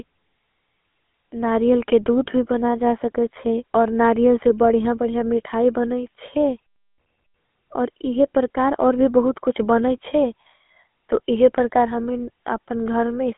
सकेच् और इहे परकार और भी बहुत कुछ। बनाईच्छे तो इहे परकार हम अपने घ़र में